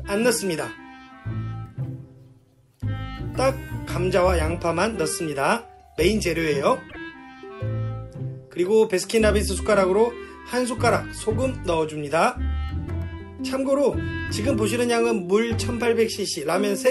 안 넣습니다. 딱 감자와 양파만 넣습니다. 메인 재료예요. 그리고 베스킨라빈스 숟가락으로 한 숟가락 소금 넣어줍니다. 참고로 지금 보시는 양은 물 1800cc 라면